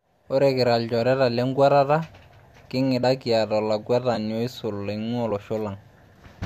Ore kira ilchoreta lenkuatata, king'ida kiata olakwetani oisul eing'uaa olosho lang.